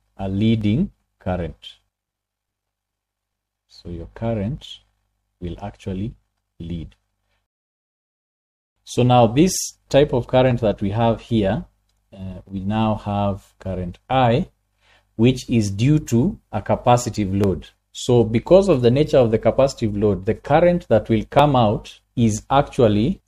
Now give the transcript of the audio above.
a leading current. So your current will actually lead. So now this type of current that we have here, uh, we now have current I, which is due to a capacitive load. So because of the nature of the capacitive load, the current that will come out is actually